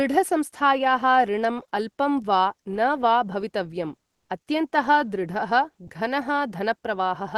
दृढसंस्थायाः ऋणम् अल्पं वा न वा भवितव्यम्, अत्यन्तः दृढः, घनः धनप्रवाहः